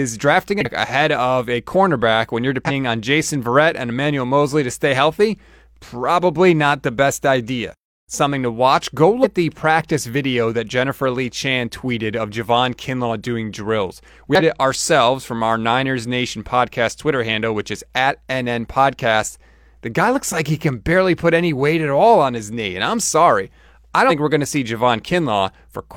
drafting ahead of a cornerback when you're depending on Jason Verrett and Emmanuel Moseley to stay healthy. Probably not the best idea something to watch. Go look at the practice video that Jennifer Lee Chan tweeted of Javon Kinlaw doing drills. We it ourselves from our Niners Nation podcast Twitter handle, which is at NN Podcast. The guy looks like he can barely put any weight at all on his knee, and I'm sorry. I think we're going to see Javon Kinlaw for